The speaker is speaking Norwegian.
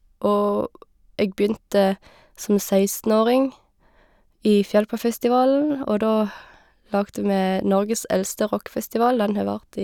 Og jeg begynte som sekstenåring i Fjellparkfestivalen, og da laget vi Norges eldste rockfestival, den har vart